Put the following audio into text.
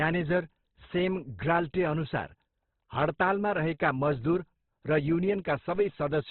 manager Sam ग्नाल्टेअनुसार हडतालमा रहेका मजदुर र युनियनका सबै सदस्यहरू